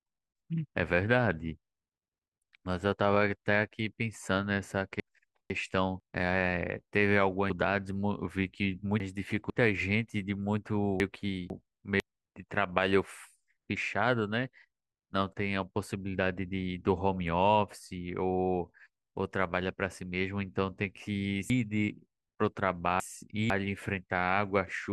É verdade, mas eu estava até aqui pensando nessa questão. eh, teve algumas dificuldades, mu- eu vi que muita gente de muito meio que de trabalho f- fechado, né? Não tem a possibilidade de do home office ou, ou trabalha para si mesmo, então tem que s- ir de, pro trabalho, enfrentar água,